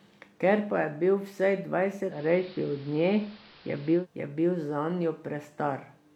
Ker pa je bil vsaj dvajset let starejši od nje, je bil zanjo prestar.